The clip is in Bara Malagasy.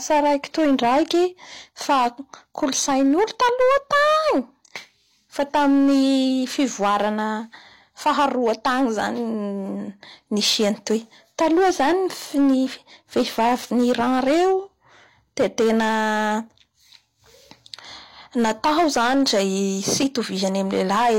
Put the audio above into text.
Tsaraiko itoy ndraiky, fa kolontsain'olo taloha tangy a tamin'ny fivoarana aha roa tangy zany ny nisian'itoy. Taloha zany ny vehivavain'ny Iran reo de tena natao zany izay tsy hitovizany amin'ny lehilahy